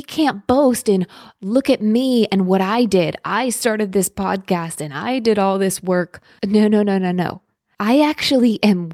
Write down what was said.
can't boast and look at me and what I did. I started this podcast and I did all this work. No, no, no, no, no. I actually am